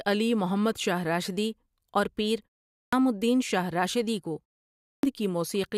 علی محمد شاہ راشدی اور پیر حسام الدین شاہ راشدی کو سندھ کی موسیقی